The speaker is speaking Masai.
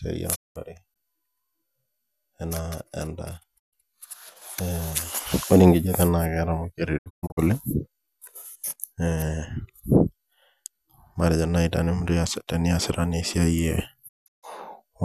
tesiai eramatare enaa endaa ore enkijiape naa keeta ee matejo naaji teniasita esiai